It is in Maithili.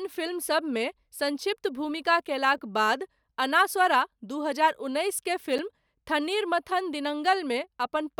फिल्म सबमे, सङ्क्षिप्त भूमिका कयलाक बाद, अनास्वरा दू हजार उन्नैस केर फिल्म, 'थन्नीर मथन दिनङ्गल'मे अपन